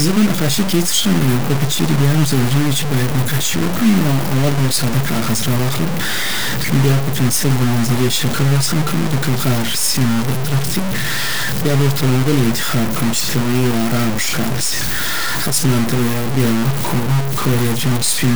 زه په نقاشی کی هیڅ ښه نه یم خو کچیری بیاهم ضرور وی چی باید نقاشی وکړم نو اول به یو ساده کاغذ را واخلم. بیا به په پنسل د منظرې شکل رسم کم لکه غر، سیند، یا درختی. بیا به ورته رنګونه انتخاب کم چی طبیعي او ارام ښکاره سی. اسمان ته به آبي رنګ ورکوم، که وریځې وي نو سپین